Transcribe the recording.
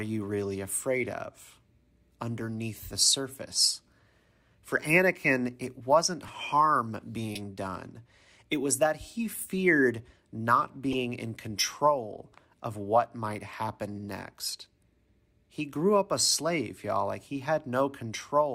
are you really afraid of? Underneath the surface. For Anakin, it wasn't harm being done, it was that he feared not being in control of what might happen next. He grew up a slave, y'all. Like he had no control